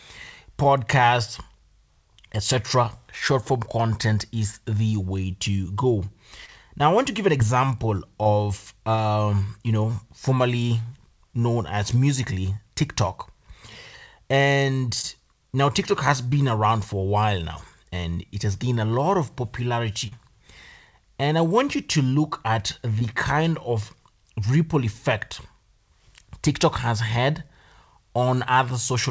podcast, etc. Short form content is the way to go. Now, I want to give an example of, um, you know, formerly known as Musical.ly TikTok. And now, TikTok has been around for a while now and it has gained a lot of popularity. And I want you to look at the kind of ripple effect TikTok has had on other social